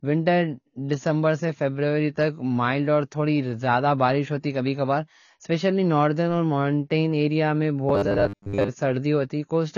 سردیوں دسمبر سے فروری تک مائلڈ اور تھوڑی زیادہ بارش ہوتی، کبھی کبھار۔ اسپیشلی نادرن اور ماؤنٹین ایریا میں بہت زیادہ سردی ہوتی۔ کوسٹل